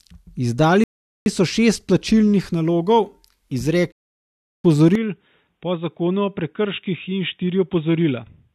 Izdali so šest plačilnih nalogov, izrekli opozoril po zakonu o prekrških in štiri opozorila.